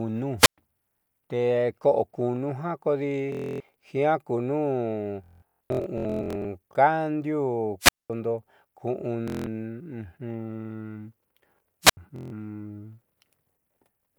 kuunu te ko'o kuunu kodi jiaa kunu ku'un kandiu ko'ondo ku'un